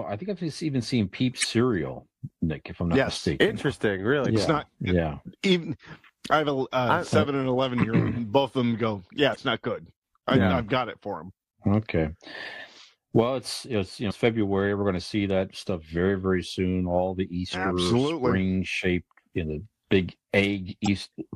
I think I've even seen Peep cereal, Nick. If I'm not yes. mistaken, interesting. Really, yeah. it's not. Yeah, even I have a uh, I, seven I, and eleven year old. both of them go, yeah, it's not good. I, yeah. I've got it for them. Okay. Well, it's it's you know it's February. We're going to see that stuff very very soon. All the Easter Absolutely. spring shaped you know big egg East